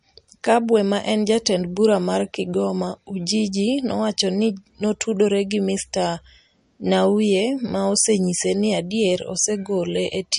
Kabwe, ma en Jatend Bura mar Kigoma-Ujiji, nowacho ni notudore gi Mr Nnauye ma osenyise ni adier osegole e